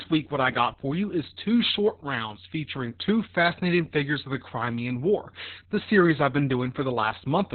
week what I got for you is two short rounds featuring two fascinating figures of the Crimean War, the series I've been doing for the last month